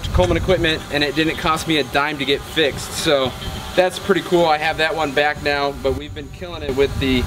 to Coleman Equipment and it didn't cost me a dime to get fixed. So that's pretty cool. I have that one back now, but we've been killing it with the